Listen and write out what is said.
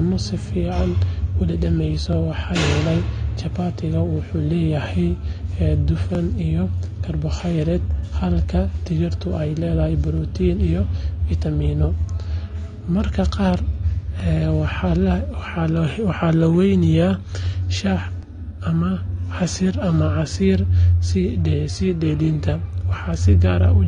cunno si fiican u dhammaystiran maxaa yeelay chapati-ga wuxuu leeyahay dufan iyo carbohydrates halka digirtuna ay leedahay borotiin iyo fiitamiinno. Mararka qaar waxaa la weheliyaa shaah ama casiir si dheellitiran. Waxaan si gaar ah u